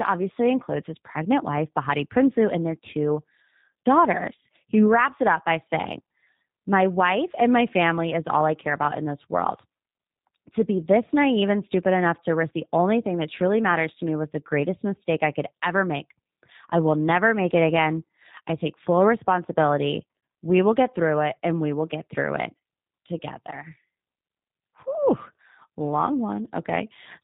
obviously includes his pregnant wife, Behati Prinsloo, and their two daughters. He wraps it up by saying, My wife and my family is all I care about in this world. To be this naive and stupid enough to risk the only thing that truly matters to me was the greatest mistake I could ever make. I will never make it again. I take full responsibility. We will get through it and we will get through it together. Whew long one. Okay.